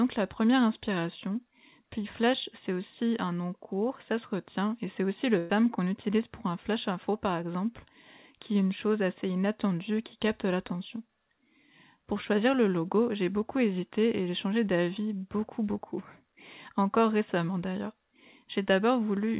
donc la première inspiration, flash, c'est aussi un nom court, ça se retient, et c'est aussi le terme qu'on utilise pour un flash info par exemple, qui est une chose assez inattendue qui capte l'attention. Pour choisir le logo, j'ai beaucoup hésité et j'ai changé d'avis beaucoup beaucoup. Encore récemment d'ailleurs. J'ai d'abord voulu